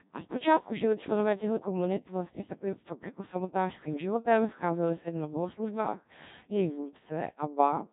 A zpočátku žili členové těchto komunit vlastně v takovém jako samotářským životem, scházeli se na bohoslužbách, jejich vůdce, Abba,